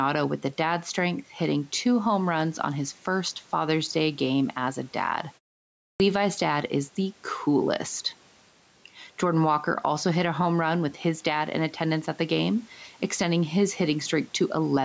with the dad strength, hitting two home runs on his first Father's Day game as a dad. Levi's dad is the coolest. Jordan Walker also hit a home run with his dad in attendance at the game, extending his hitting streak to 11